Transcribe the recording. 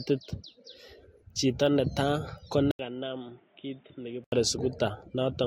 ketit chito netaa konekanam kit nekipore suguta noton